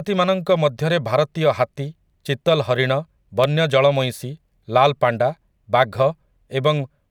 ପ୍ରଜାତିମାନଙ୍କ ମଧ୍ୟରେ ଭାରତୀୟ ହାତୀ, ଚିତଲ୍ ହରିଣ, ବନ୍ୟ ଜଳମଇଁଷି, ଲାଲ୍ ପାଣ୍ଡା, ବାଘ ଏବଂ